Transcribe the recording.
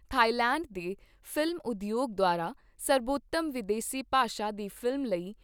Thailand ਦੇ film ਉਦਯੋਗ ਦੁਆਰਾ ਸਰਬੋਤਮ ਵਿਦੇਸੀ ਭਾਸ਼ਾ ਦੀ ਫ਼ਿਲਮ ਲਈ